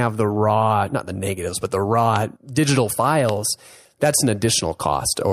the raw, not the negatives, but the raw digital files, that's an additional cost.